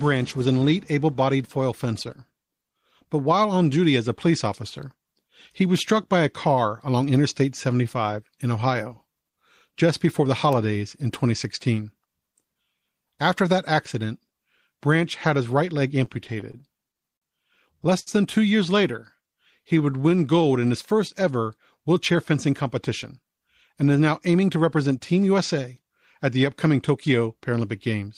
Branch was an elite able bodied foil fencer. But while on duty as a police officer, he was struck by a car along Interstate 75 in Ohio just before the holidays in 2016. After that accident, Branch had his right leg amputated. Less than two years later, he would win gold in his first ever wheelchair fencing competition and is now aiming to represent Team USA at the upcoming Tokyo Paralympic Games.